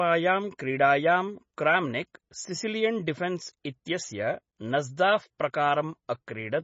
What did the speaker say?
क्रीडायां, Kramnik, Sicilian Defence इत्यस्य Najdorf प्रकारम् अक्रीडत्।